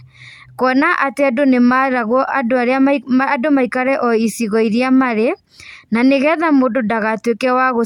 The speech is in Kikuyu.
kuona atĩ andũ nĩ meragwo andũ arĩa andũ maikare o icigo iria marĩ, na nĩgetha mũndũ ndagatuĩke wa